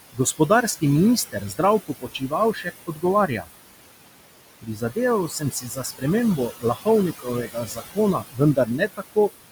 Gospodarski minister Zdravko Počivalšek odgovarja: "Prizadeval sem si za spremembo Lahovnikovega zakona, vendar ne tako,